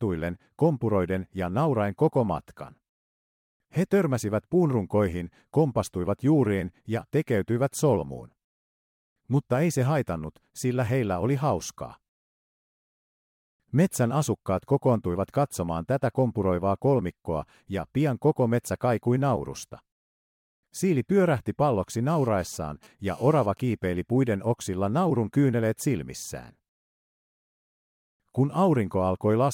kaatuillen, kompuroiden ja nauraen koko matkan. He törmäsivät puunrunkoihin, kompastuivat juuriin ja tekeytyivät solmuun. Mutta ei se haitannut, sillä heillä oli hauskaa. Metsän asukkaat kokoontuivat katsomaan tätä kompuroivaa kolmikkoa, ja pian koko metsä kaikui naurusta. Siili pyörähti palloksi nauraessaan, ja orava kiipeili puiden oksilla naurun kyyneleet silmissään. Kun aurinko alkoi